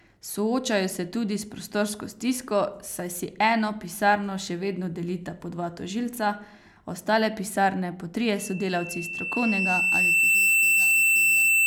Soočajo se tudi s prostorsko stisko, saj si eno pisarno še vedno delita po dva tožilca, ostale pisarne po trije sodelavci strokovnega ali tožilskega osebja.